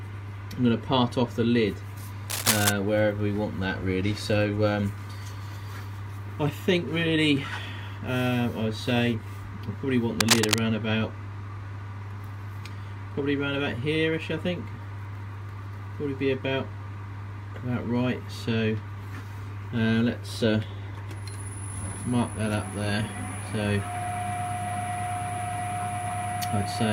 I'm going to part off the lid uh, wherever we want that really. So um, I think really uh, I would say I probably want the lid around about probably around about hereish I think. Probably be about about right. So uh, let's uh, mark that up there. So. I'd say